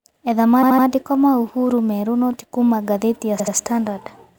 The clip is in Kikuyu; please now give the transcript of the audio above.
etha maandĩko ma uhuru meeru no ti kũũma gathetĩ ya standard